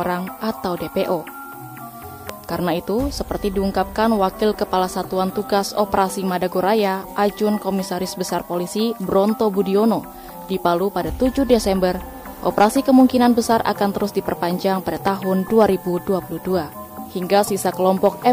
orang atau DPO. Karena itu, seperti diungkapkan Wakil Kepala Satuan Tugas Operasi Madagoraya, Ajun Komisaris Besar Polisi Bronto Budiono, di Palu pada 7 Desember, operasi kemungkinan besar akan terus diperpanjang pada tahun 2022 hingga sisa kelompok